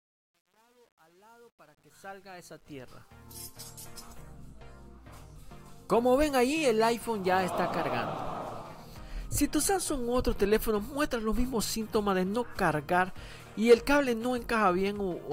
de lado a lado para que salga esa tierra. Como ven ahí, el iPhone ya está cargando. Si tu Samsung u otro teléfono muestran los mismos síntomas de no cargar y el cable no encaja bien o,